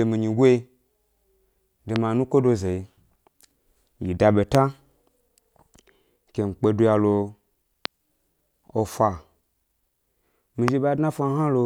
mi nyigoyi de mianukodoza yi, mi da ɓeta, ke mi kpe duya lo efa, mizhi ɓa dna ʻfa hna lo,